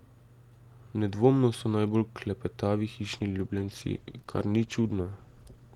Nedvomno so najbolj klepetavi hišni ljubljenci, kar ni čudno.